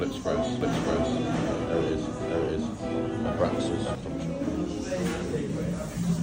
express. Uh, there it is. Abraxas